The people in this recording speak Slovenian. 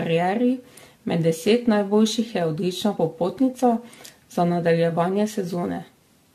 karieri med deset najboljših je odlična popotnica za nadaljevanje sezone.